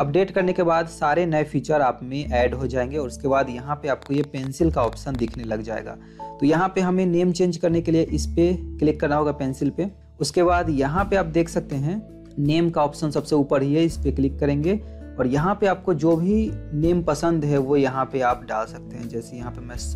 update करने के बाद सारे नए फीचर आप में ऐड हो जाएंगे और उसके बाद यहाँ पे आपको ये पेंसिल का ऑप्शन दिखने लग जाएगा तो यहाँ पे हमें नेम चेंज करने के लिए इस पर क्लिक करना होगा पेंसिल पे उसके बाद यहाँ पे आप देख सकते हैं नेम का ऑप्शन सबसे ऊपर ही है इस पर क्लिक करेंगे और यहाँ पे आपको जो भी नेम पसंद है वो यहाँ पे आप डाल सकते हैं जैसे यहाँ पे मैं